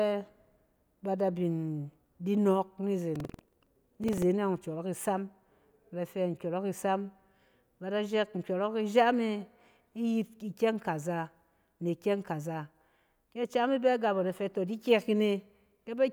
nkyↄrↄk ija me iyit ikyɛng kaza ni kyɛng kaza. kɛ cam e bɛ gap awo ada fɛ tↄ di kyɛk in ne, kɛ ba